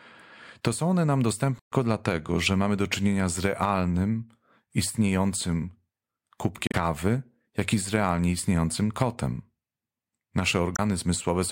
to są one nam dostępne tylko dlatego, że mamy do czynienia z realnym, istniejącym kubkiem kawy, jak i z realnie istniejącym kotem. Nasze organy zmysłowe są